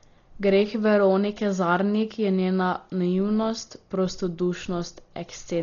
Greh Veronike Zarnik je njena naivnost, prostodušnost,